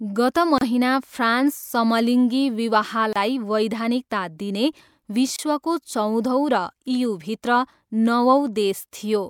गत महिना, फ्रान्स समलिङ्गी विवाहलाई वैधानिकता दिने विश्वको चौधौँ र इयूभित्र नवौँ देश थियो।